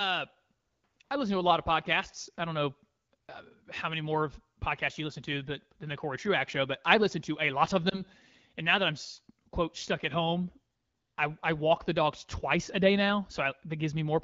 uh, I listen to a lot of podcasts. I don't know uh, how many more podcasts you listen to, but than the Corey Truax show. But I listen to a lot of them. And now that I'm quote stuck at home, I, I walk the dogs twice a day now, so I, that gives me more